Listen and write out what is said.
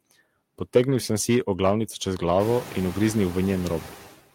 Potegnil sem si oglavnico čez glavo in ugriznil v njen rob.